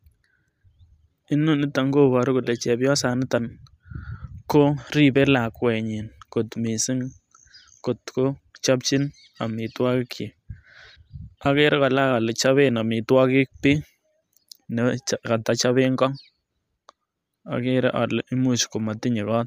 inoniton koboru kole chebiosaniton koribe lakwenyin kot misssing kot ko chopchin omitwokik chik. Okere koraa ole choben omitwokik bii nekotochobe koo , okere ole imuch komotinye koot